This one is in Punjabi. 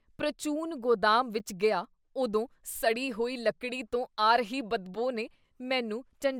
ਪ੍ਰਚੂਨ ਗੋਦਾਮ ਵਿੱਚ ਗਿਆ ਉਦੋਂ ਸੜੀ ਹੋਈ ਲੱਕੜੀ ਤੋਂ ਆ ਰਹੀ ਬਦਬੂ ਨੇ ਮੈਨੂੰ